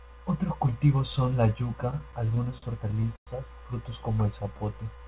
Otros cultivos son la yuca, algunas hortalizas, frutos como el zapote.